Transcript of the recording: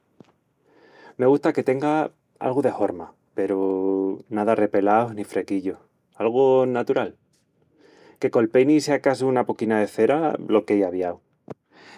Me gusta que tenga algu de horma, peru ná d'arrepelaus ni frequillus, algu natural. Que col peini i si acasu una poquina de cera, lo quei aviau...